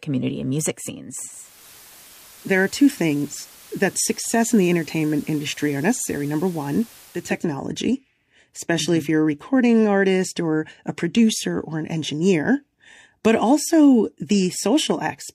community and music scenes? There are two things that success in the entertainment industry are necessary. Number one, the technology, especially mm-hmm. if you're a recording artist or a producer or an engineer but also the social